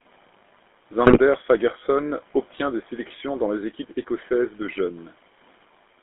Zander Fagerson obtient des sélections dans les équipes écossaises de jeunes.